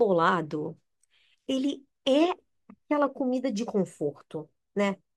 acebolado, ele é aquela comida de conforto, né?